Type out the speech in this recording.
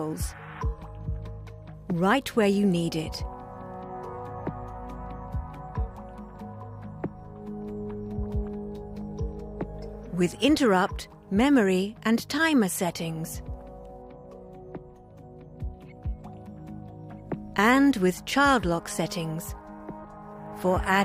Right where you need it. with interrupt, memory and timer settings. And with child lock settings for